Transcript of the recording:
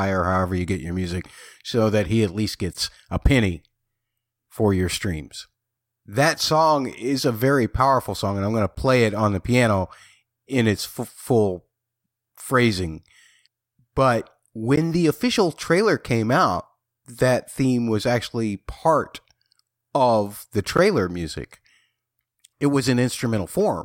or however you get your music so that he at least gets a penny for your streams. That song is a very powerful song, and I'm going to play it on the piano in its f- full phrasing. But when the official trailer came out, that theme was actually part of the trailer music. It was in instrumental form,